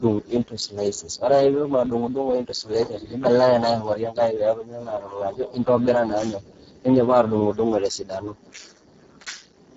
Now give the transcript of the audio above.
into slices, ore ake peeku idung'udung' o into slices nibelekenya naa aing'orie enkai pee edoli naa ajo inkaja, indipa atudung'dung'o te sidano.